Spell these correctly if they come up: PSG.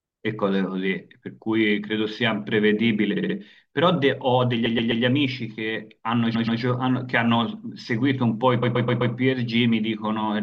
e cose così, per cui credo sia imprevedibile. Però de- ho degli amici che hanno, gio- hanno- che hanno seguito un po' il PSG, mi dicono che